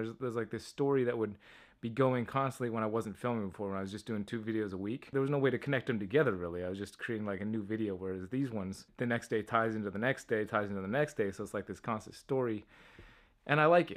There's there's like this story that would be going constantly when I wasn't filming before, when I was just doing two videos a week. There was no way to connect them together really. I was just creating like a new video, whereas these ones, the next day ties into the next day, ties into the next day. So it's like this constant story. And I like it.